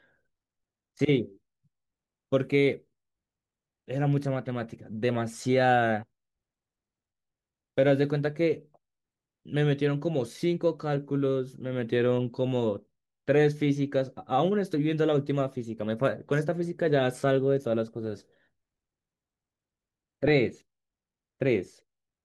Sí, porque era mucha matemática, demasiada. Pero haz de cuenta que Me metieron como cinco cálculos, me metieron como tres físicas. a- Aún estoy viendo la última física. Me fa- Con esta física ya salgo de todas las cosas. Tres, tres.